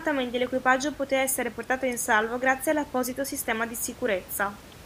l'equipaggio poté essere portato in salvo grazie all'apposito sistema di sicurezza.